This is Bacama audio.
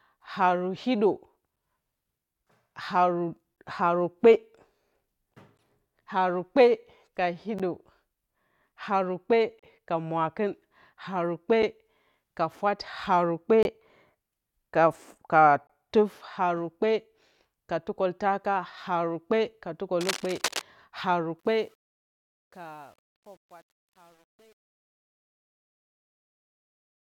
haru hiɗǝ haru kpe haru kpe ka hiɗo haru kpe ka mwakɨn haru kpe ka fwat harukpe ka tuf haru kpe ka tukǝltaka haru kpe ka tukǝlukpe haru kpe ka fwafwat haru kpe ka dombidǝ haru kpe